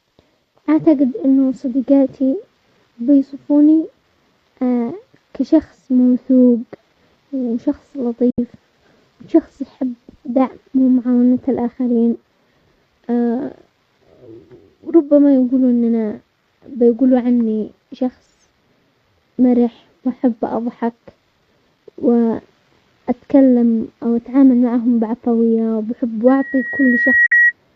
اعتقد انه صديقاتي بيوصفوني كشخص موثوق، وشخص لطيف، وشخص يحب دعم و مومعاونة الاخرين، آآ وربما يقولون ان انا بيقولوا عني شخص مرح، واحب اضحك، واتكلم او اتعامل معاهم بعفوية وبحب واعطي كل شخص